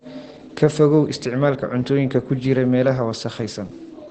Ka fogow isticmaalka cuntooyinka ku jiray meelaha wasakhaysan.